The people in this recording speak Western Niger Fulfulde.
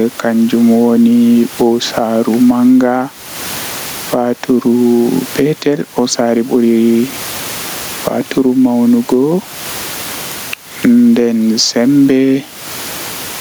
jei mawnini ɓe haa ɓe yotti Mangu jei ɓe woni jonta, Do ko wadi mi emata ɓe bo ngam mi naftira be man tomi laari goɗɗo feere ɗon mari haaje mauna warta goɗɗo feere miviya nda ko waine waine yecci am waɗiri anfu miɗon yi'a